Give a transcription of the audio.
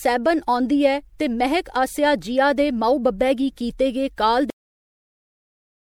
सैह्‌‌‌बन औंदी ऐ ते महक आसेआ जिया दे म'ऊ बब्बै गी कीते गे काल